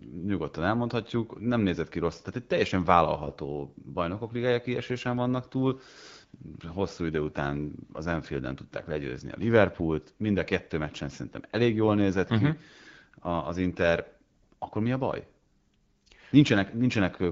nyugodtan elmondhatjuk, nem nézett ki rossz. Tehát egy teljesen vállalható bajnokok ligája kiesésen vannak túl. Hosszú idő után az Enfielden tudták legyőzni a Liverpoolt, mind a kettő meccsen szerintem elég jól nézett ki uh-huh. az Inter. Akkor mi a baj? Nincsenek, nincsenek